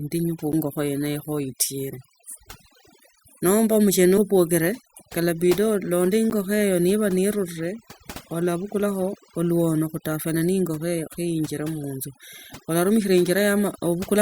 indingu khu ingokho rya kha uitile nomba omucheni okhubwagole kalabida olonde ingokho iyo niba nirule olabukula uluono kutafuta ne ingokho iyo icho kho injile munzu ularumikila injila ya obusie olabulakula